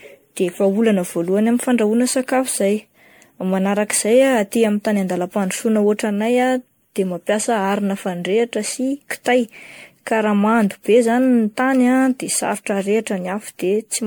de efa olana voalohany amin'ny fandrahoana sakafo izay, ny manarak'izay ah aty amin'ny tany an-dalam-pandrosoana ohatranay ah de mampiasa arina fandrehitra sy kitay, ka raha mando be izany ny tany ah de sarotra arehitra ny afo de tsy